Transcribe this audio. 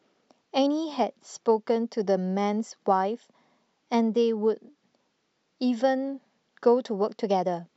Annie had spoken to the man's wife and they would even go to work together